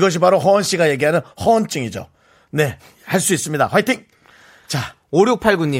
이것이 바로 허은 씨가 얘기하는 허언증이죠. 네, 할 수 있습니다. 화이팅. 자, 5689님